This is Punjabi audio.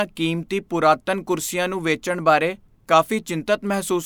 ਕੀਮਤੀ ਪੁਰਾਤਨ ਕੁਰਸੀਆਂ ਨੂੰ ਵੇਚਣ ਬਾਰੇ ਕਾਫ਼ੀ ਚਿੰਤਤ ਮਹਿਸੂਸ